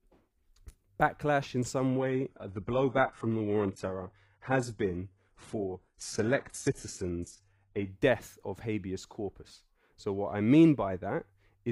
backlash in some way, uh, the blowback from the war on terror, has been for select citizens a death of habeas corpus. So what I mean by that